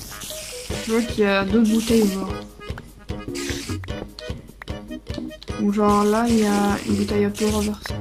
Je vois qu'il y a deux bouteilles, genre. Ou genre là, il y a une bouteille un peu renversée